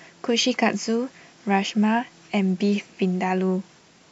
Kushikatsu Rajma and Beef Vindaloo